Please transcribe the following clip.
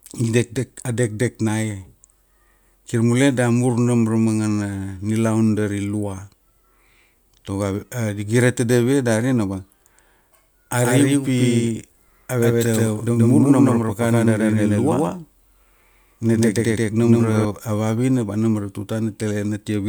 i dekdek a dekdek na e. Kir mule da mur nam ra mangana nilaun dari lua, tago di gire davia dari na ba ari upi aveta da mur nam ra pakana dari na lua na dekdek nam ra vavina ba nam ra tutana tale na tia